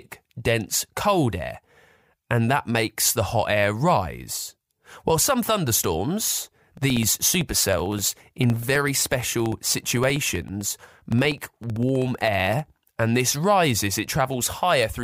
dense, cold air, and that makes the hot air rise. Well, some thunderstorms, these supercells, in very special situations, make warm air and this rises. It travels higher through